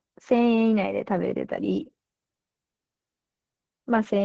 1000円以内で食べれたり、まあ1000